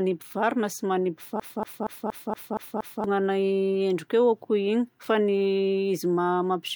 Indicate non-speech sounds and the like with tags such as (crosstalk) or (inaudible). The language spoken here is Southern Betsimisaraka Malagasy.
manipy vary na tsy manipy agnay (hesitation) endriko eo akoho igny. Fa ny (hesitation) izy ma- (hesitation) mampiseho